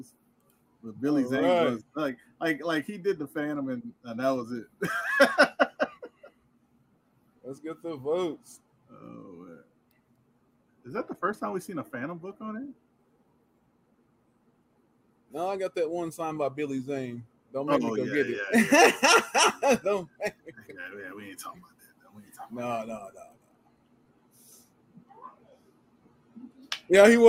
But Billy All Zane right. was like like like he did the Phantom and, and that was it. Let's get the votes. Oh, man. is that the first time we've seen a Phantom book on it? No, I got that one signed by Billy Zane. Don't make oh, me go yeah, get yeah, it. Yeah, Don't make me. Yeah, yeah, we ain't talking about that. No, we ain't talking no, about no, that. no, no. Yeah, he